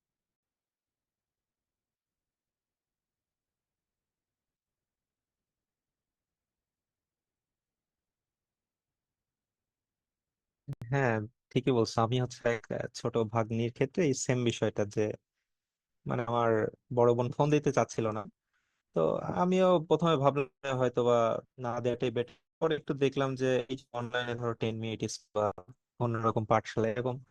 হ্যাঁ ঠিকই বলছো আমি হচ্ছে এক ছোট ভাগ্নির ক্ষেত্রে এই সেম বিষয়টা যে মানে আমার বড় বোন ফোন দিতে চাচ্ছিল না তো আমিও প্রথমে ভাবলাম হয়তো বা না দেওয়াটাই বেটার পরে একটু দেখলাম যে এই অনলাইনে ধরো টেন মিনিটস বা অন্যরকম পাঠশালা এরকম